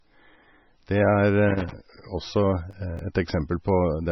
Det er også et eksempel på